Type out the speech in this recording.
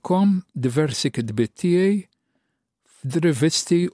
diversi kidbiet tiegħi f'drivisti u